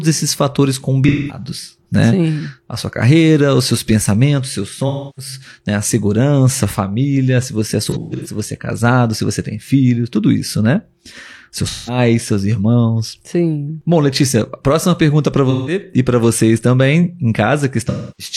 esses fatores combinados. Né? Sim. A sua carreira, os seus pensamentos, seus sonhos, né? a segurança, a família, se você é solteiro, se você é casado, se você tem filhos, tudo isso, né? Seus pais, seus irmãos. Sim. Bom, Letícia, próxima pergunta para você e para vocês também em casa que estão assistindo